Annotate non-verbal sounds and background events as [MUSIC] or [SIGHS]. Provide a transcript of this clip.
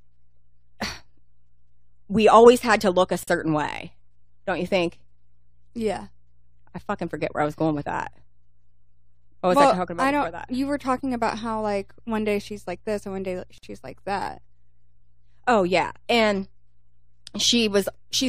[SIGHS] we always had to look a certain way don't you think? Yeah. I fucking forget where I was going with that. What was well, I talking about I don't, that? You were talking about how like one day she's like this and one day she's like that. Oh yeah, and she was she's